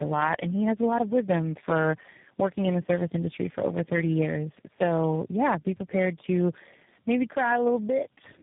a lot, and he has a lot of wisdom for working in the service industry for over 30 years. So, yeah, be prepared to maybe cry a little bit.